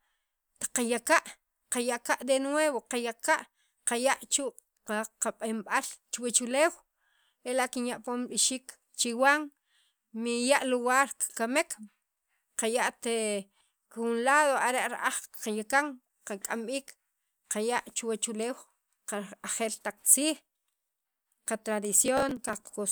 qaya' ka de nuevo qaya' ka' qaya' chu' qab'inb'al chuwach uleew ela' kinya' poon b'ixiik chi wan miya' lugar kikamek kaya't jun lado ara' ra'aj qayakaan kak'am b'iik qaya' chuwach uleew ajeer taq tziij qa tradición qa